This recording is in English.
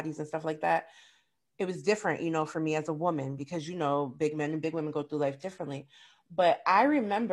bodies and stuff like that, it was different, you know, for me as a woman, because, you know, big men and big women go through life differently. But I remember